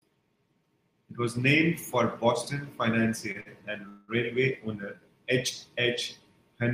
It was named for Boston financier and railway owner H. H.